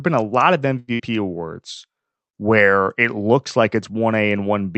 been a lot of MVP awards where it looks like it's one A and one B